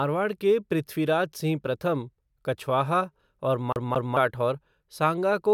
मारवाड़ के पृथ्वीराज सिंह प्रथम कछवाहा और राठौर सांगा को